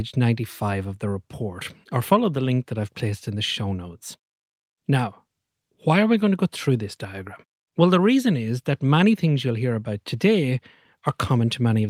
95 of the report or follow the link that I've placed in the show notes. Now, why are we going to go through this diagram? Well, the reason is that many things you'll hear about today are common to many of